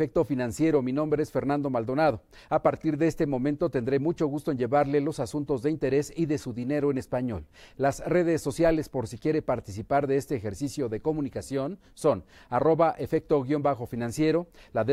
Efecto Financiero. Mi nombre es Fernando Maldonado. A partir de este momento tendré mucho gusto en llevarle los asuntos de interés y de su dinero en español. Las redes sociales, por si quiere participar de este ejercicio de comunicación, son arroba efecto-financiero, la de